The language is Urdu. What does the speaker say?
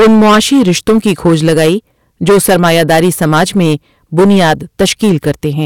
ان معا شی رشتو ں کی کھوج لگائی جو سر مایہ داری سماج میں بنیاد تشکیل کرتے ہیں